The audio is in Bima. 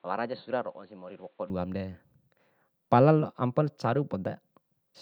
wara ja sura doho mori woko duamure. Pala ampon caru poda,